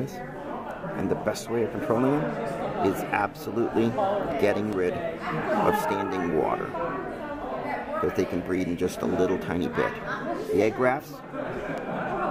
And the best way of controlling them is absolutely getting rid of standing water. Because they can breed in just a little tiny bit. The egg rafts,